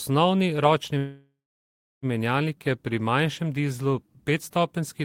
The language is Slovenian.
Osnovni ročni menjalnik je pri manjšem dizlu petstopenjski,